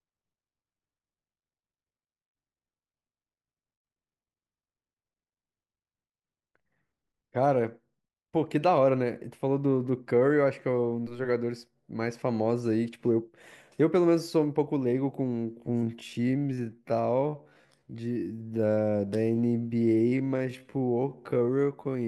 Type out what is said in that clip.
Cara, Pô, que da hora, né? E Tu falou do, do Curry, eu acho que é um dos jogadores mais famosos aí. Tipo, eu, eu pelo menos sou um pouco leigo com, com times e tal, de, da, da NBA, mas, tipo, o Curry eu conheço,